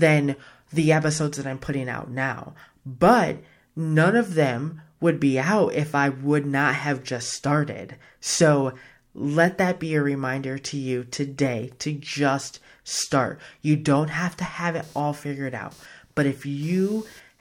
than the episodes that I'm putting out now. But none of them would be out if I would not have just started. So let that be a reminder to you today to just start. You don't have to have it all figured out. But if you